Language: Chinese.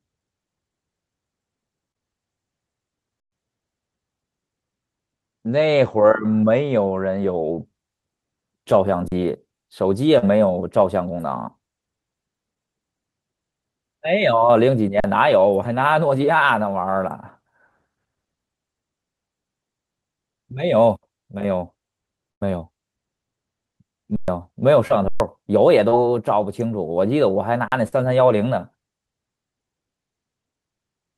那会儿没有人有照相机，手机也没有照相功能，没有，零几年哪有？我还拿诺基亚那玩意儿了，没有，没有，没有，没有，没有摄像头，有也都照不清楚。我记得我还拿那三三幺零呢，